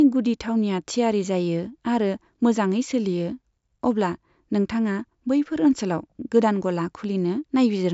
गुदि थावनिया थियारि जायो आरो मोजाङै सोलियो, अब्ला नोंथाङा बैफोर ओनसोलाव गोदान गला खुलिनो नायबिजिरनांगौ।